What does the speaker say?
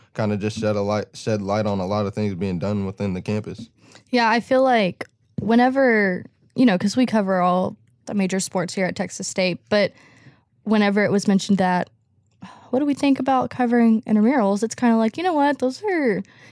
kind of just shed a light shed light on a lot of things being done within the campus. Yeah, I feel like whenever you know, because we cover all the major sports here at Texas State, but whenever it was mentioned that what do we think about covering intramurals? It's kind of like you know what those are